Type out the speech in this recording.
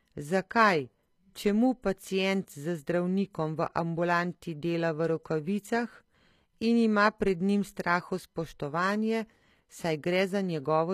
Zakaj, čemu pacient z zdravnikom v ambulanti dela v rokavicah, in ima pred njim strahospoštovanje, saj gre za njegovo